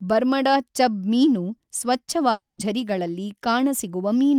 Bermuda chub ಮೀನು ಸ್ವಚ್ಛವಾದ ಝರಿಗಳಲ್ಲಿ ಕಾಣಸಿಗುವ